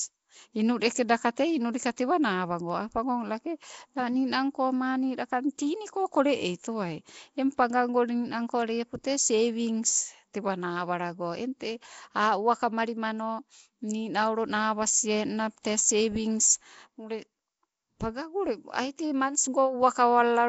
Inulikeda ka tei inulika tewa nawago, apagong lake la ninanko maani lakang tinigo kole eitowa. Eng pawago ninanko lepo tee sewins tewa nawalago. Eng te a' uwakamalimano ni naulo nawas enna te sewins ule pagago ule aite mants go uwakawalala